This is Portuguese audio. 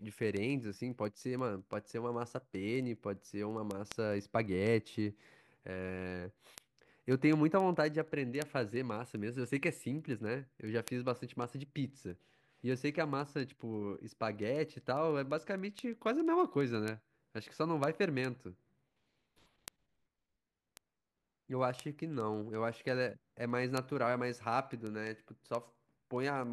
diferentes, assim. Pode ser uma, pode ser uma massa penne, pode ser uma massa espaguete. eh, Eu tenho muita vontade de aprender a fazer massa mesmo. Eu sei que é simples, né? Eu já fiz bastante massa de pizza. E eu sei que a massa, tipo, espaguete e tal, é basicamente quase a mesma coisa, né? Acho que só não vai fermento. Eu acho que não. Eu acho que ela é, é mais natural, é mais rápido, né? Tipo, tu só põe a